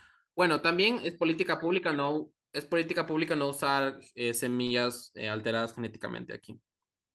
bueno, también es política pública no, es política pública no usar eh, semillas eh, alteradas genéticamente aquí.